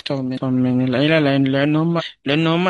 أكتر من أكتر من العيلة لأن لأن هما لأن هما